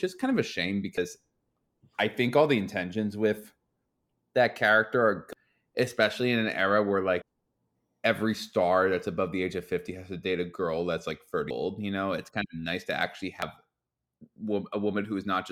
is kind of a shame because I think all the intentions with that character are especially in an era where like every star that's above the age of 50 has to date a girl that's like 30 old. You know, it's kind of nice to actually have a woman who is not